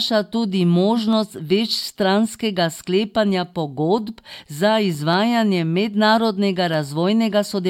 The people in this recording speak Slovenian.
tudi možnost večstranskega sklepanja pogodb za izvajanje mednarodnega razvojnega